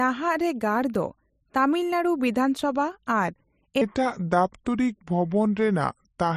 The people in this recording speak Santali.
ᱱᱟᱦᱟᱜ ᱨᱮ ᱜᱟᱲ ᱫᱚ ᱛᱟᱢᱤᱞᱱᱟᱲᱩ ᱵᱤᱫᱷᱟᱱᱥᱚᱵᱷᱟ ᱟᱨ ᱮᱴᱟᱜ ᱫᱟᱯᱛᱚᱨᱤᱠ ᱵᱷᱚᱵᱚᱱ ᱨᱮᱱᱟᱜ